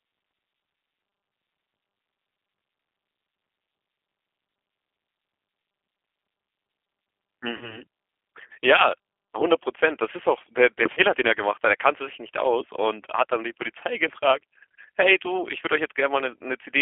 Mhm. Ja, hundert Prozent. Das ist auch der, der Fehler, den er gemacht hat. Er kannte sich nicht aus und hat dann die Polizei gefragt: Hey, du, ich würde euch jetzt gerne mal eine, eine CD